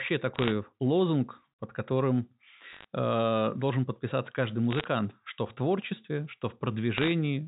такой лозунг, под которым должен подписаться каждый музыкант, что в творчестве, что в продвижении,